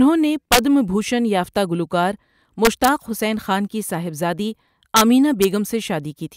اُنہوں نے پدم بھوشن یافتہ گلوکار مشتاق حسین خان کی صاحبزادی آمینہ بیگم سے شادی کی